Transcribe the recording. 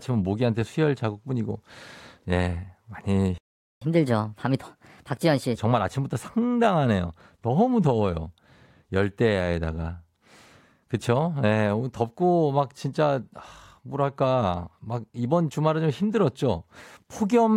아침은 모기한테 수혈 자국뿐이고 예, 많이 힘들죠. 밤이 더. 박지현 씨, 정말 아침부터 상당하네요. 너무 더워요. 열대야에다가. 그쵸? 예, 덥고 막 진짜, 아, 뭐랄까. 막 이번 주말은 좀 힘들었죠.